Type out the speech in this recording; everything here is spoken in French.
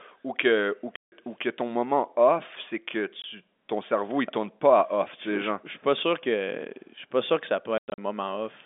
ou, que ton moment off, c'est que ton cerveau il tourne pas à off tu sais genre je suis pas sûr que je suis pas sûr que ça peut être un moment off